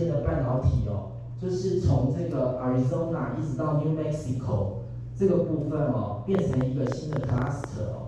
的半导体哦，就是从这个 Arizona 一直到 New Mexico 这个部分哦，变成一个新的 cluster 哦。